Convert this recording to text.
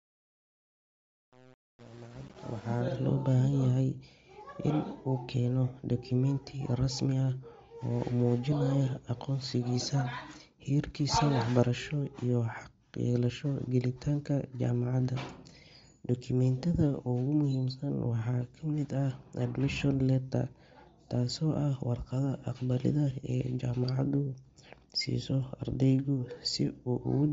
isdiiwaan gelinayo jaamacad, waxaa loo baahan yahay inuu keeno dukumeenti rasmi ah oo muujinaya aqoonsigiisa, heerkiisa waxbarasho iyo xaq u yeelashada gelitaanka jaamacadda. Dukumeentiyada ugu muhiimsan waxaa ka mid ah admission letter, taasoo ah warqadda aqbalidda ee jaamacaddu siiso ardayga si uu ugu